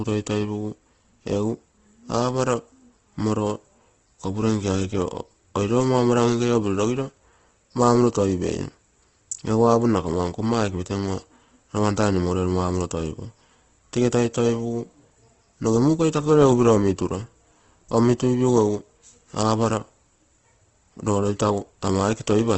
toitoipu, aparo mmo roo kopurenkee oiro la aike mau mara nke, nkei ogo oiro mau piro rogiro toipei, apunno ako mau nkaa aike petengua lopa tai mounege maumoro toipo tege toitopugu noge muukuitako gene piro omituro, omituipigu aparo roo roi tegu ama aike toipasi.